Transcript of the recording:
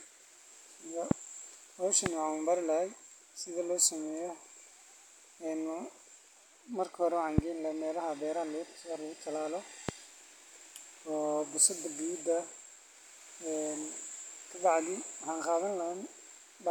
Howshaan waxan bari laha sida losameyo een marka hore waxan geyni laga melaha beraha lagutalalo oo bisida gadudka ah een kabacdi waxan qadani lahaa